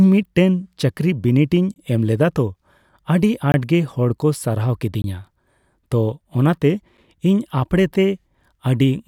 ᱤᱧ ᱢᱤᱫᱴᱮᱱ ᱪᱟᱹᱠᱨᱤ ᱵᱤᱱᱤᱰ ᱤᱧ ᱮᱢᱞᱮᱫᱟ ᱛᱚ ᱟᱹᱰᱤ ᱟᱸᱴᱜᱮ ᱦᱚᱲᱠᱚ ᱥᱟᱨᱦᱟᱣ ᱠᱤᱫᱤᱧᱟ ᱛᱚ ᱚᱱᱟᱛᱮ ᱤᱧ ᱟᱯᱲᱮᱛᱮ ᱟᱹᱰᱤ